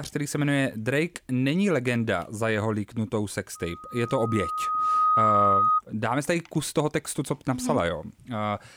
který se jmenuje Drake není legenda za jeho líknutou sextape, je to oběť. Eh, dáme si tady kus toho textu, co napsala, mhm. jo. Eh,